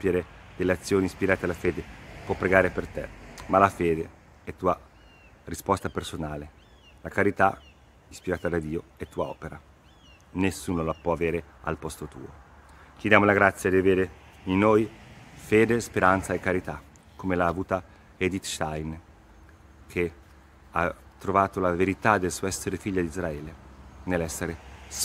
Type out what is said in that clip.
delle azioni ispirate alla fede, può pregare per te, ma la fede è tua risposta personale, la carità ispirata da Dio è tua opera. Nessuno la può avere al posto tuo. Chiediamo la grazia di avere in noi fede, speranza e carità, come l'ha avuta Edith Stein, che ha trovato la verità del suo essere figlia di Israele, nell'essere